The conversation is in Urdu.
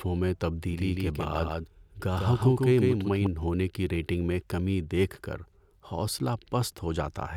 میں تبدیلی کے بعد گاہکوں کے مطمئن ہونے کی ریٹنگ میں کمی دیکھ کر حوصلہ پست ہو جاتا